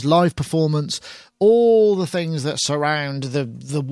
live performance, all the things that surround the, the